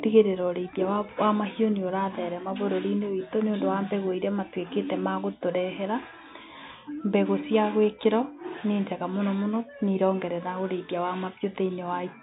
kũtigĩrĩra ũrĩithia wa mahiũ nĩ ũratherema bũrũri-inĩ witũ nĩ ũndũ wa mbegũ ĩrĩa matuĩkĩte magũtũrehera. Mbegũ cia gwĩkĩra nĩ njega muno mũno nĩ irongerera ũrĩithia wa mabiũ thĩinĩ